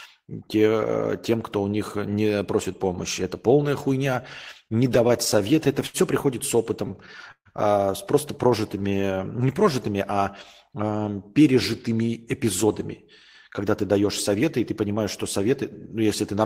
те, тем, кто у них не просит помощи. Это полная хуйня. Не давать советы. Это все приходит с опытом, а, с просто прожитыми, не прожитыми, а, а пережитыми эпизодами. Когда ты даешь советы, и ты понимаешь, что советы, ну, если ты